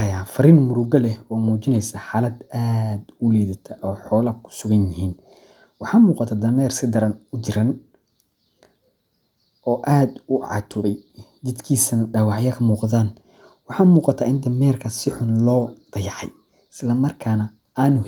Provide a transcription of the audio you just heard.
arkayaa farriin murugo leh oo muujinaysa xaalad aad u liidata oo xoolo ku sugan yihiin. Waxaa muuqata dameer si daran u jirran oo aad u caatoobay, jidhkiisana dhaawacyo ka muuqdaan. Waxa muuqata in dameerka si xun loo dayacay, isla markaana aanu